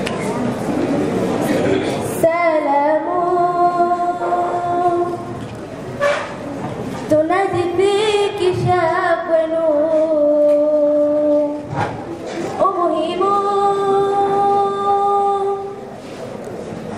salamu tunazipia ya bueno.